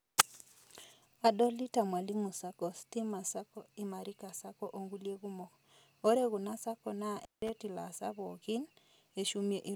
Adolita mwalimu Sacco, stima Sacco, imarika Sacco ongukue kumok ore kuna sako naa eret ilaasak pookin eshumie